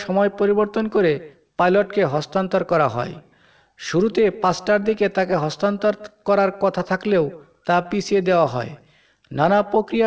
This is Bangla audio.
সময় পরিবর্তন করে পাইলটকে হস্তান্তর করা হয় শুরুতে পাঁচটার দিকে তাকে হস্তান্তর করার কথা থাকলেও তা পিছিয়ে দেওয়া হয় নানা প্রক্রিয়া